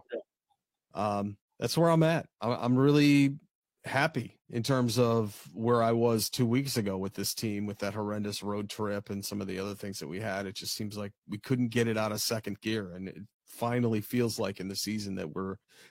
um, that's where I'm at. I'm really happy in terms of where I was two weeks ago with this team, with that horrendous road trip and some of the other things that we had. It just seems like we couldn't get it out of second gear, and it finally feels like in the season that we're